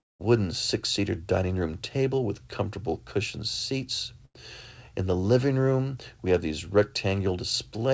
wooden six seater dining room table with comfortable cushioned seats. In the living room, we have these rectangular display